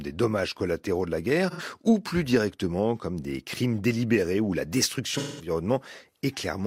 des dommages collatéraux de la guerre ou plus directement comme des crimes délibérés où la destruction l'environnement est clairement